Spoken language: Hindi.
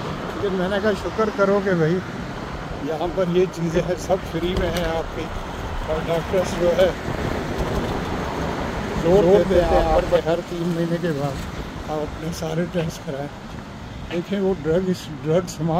लेकिन मैंने कहा शुक्र करो कि भाई यहाँ पर ये चीज़ें हैं सब फ्री में हैं आपकी और डॉक्टर्स जो है जोर देते हैं आप पर कि हर तीन महीने के बाद आप अपने सारे टेस्ट कराएं देखिए वो ड्रग इस ड्रग समा